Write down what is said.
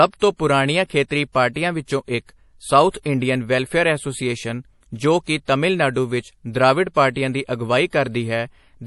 ਸਭ ਤੋਂ ਪੁਰਾਣੀਆਂ ਖੇਤਰੀ ਪਾਰਟੀਆਂ ਵਿੱਚੋਂ ਇੱਕ, ਸਾਊਥ ਇੰਡੀਅਨ ਵੈਲਫੇਅਰ ਐਸੋਸੀਏਸ਼ਨ, ਜੋ ਕਿ ਤਮਿਲ ਨਾਡੂ ਵਿੱਚ ਦ੍ਰਾਵਿੜ ਪਾਰਟੀਆਂ ਦੀ ਅਗਵਾਈ ਕਰਦੀ ਹੈ,